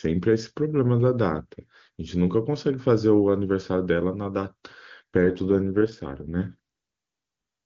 sempre é esse problema da data. A gente nunca consegue fazer o aniversário dela na data perto do aniversário, né?